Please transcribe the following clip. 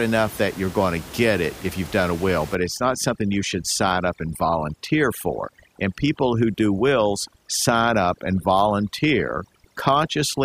enough that you're going to get it if you've done a will, but it's not something you should sign up and volunteer for. And people who do wills sign up and volunteer, consciously